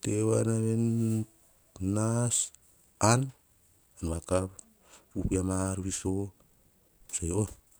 Te wana veni, nas an vakav, pupui a mar viso, tsue